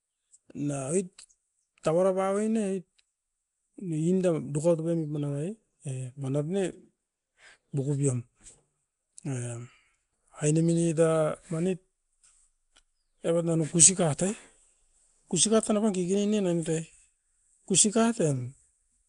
Na oit tauara pau oi ne oit nu inda dukaut bainit mana bai, e manap ne bokubian. E ainemin nuit a manit evat nano kusikat oi. Kusikat tana pan kikini ni aintoi, kusikaten.